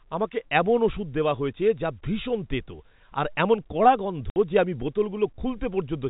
আমাকে এমন ওষুধ দেওয়া হয়েছে যা ভীষণ তেতো, আর এমন কড়া গন্ধ যে আমি বোতলগুলো খুলতে পর্যন্ত